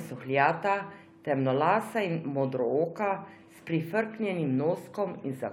suhljata, temnolasa in modrooka, s prifrknjenim noskom in z